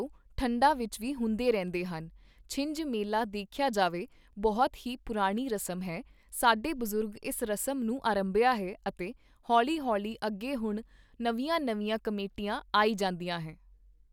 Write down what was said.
ਠੰਡਾਂ ਵਿੱਚ ਵੀ ਹੁੰਦੇ ਰਹਿੰਦੇ ਹਨ ਛਿੰਝ ਮੇਲਾ ਦੇਖਿਆ ਜਾਵੇ ਬਹੁਤ ਹੀ ਪੁਰਾਣੀ ਰਸਮ ਹੈ ਸਾਡੇ ਬਜ਼ੁਰਗ ਇਸ ਰਸਮ ਨੂੰ ਅਰੰਭਿਆ ਹੈ ਅਤੇ ਹੌਲ਼ੀਹੌਲ਼ੀ ਅੱਗੇ ਹੁਣ ਨਵੀਆਂ ਨਵੀਆਂ ਕਮੇਟੀਆਂ ਆਈ ਜਾਂਦੀਆਂ ਹੈ